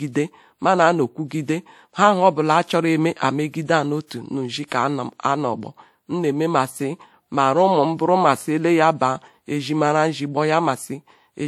emegideeh, mama nu okwugideh hamihobula achore imeh ayi megidah noh otu nu nzi nne meh masi mah rumu buru masi ele yabah ezi marazi gborya masi